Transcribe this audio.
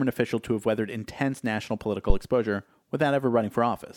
official to have weathered intense national political exposure without ever running for office.